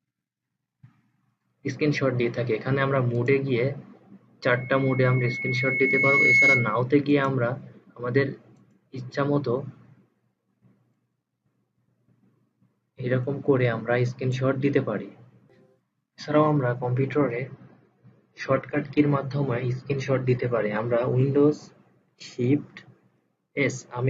screenshot দিয়ে থাকি এখানে আমরা মুডে গিয়ে চারটা মুডে আমরা স্ক্রিনশট দিতে পারবো এছাড়া নাওতে গিয়ে আমরা আমাদের ইচ্ছা মতো এরকম করে আমরা স্ক্রিনশট দিতে পারি এছাড়াও আমরা কম্পিউটারে শর্টকাট কির মাধ্যমে স্ক্রিনশট দিতে পারি আমরা উইন্ডোজ শিফট এস আমি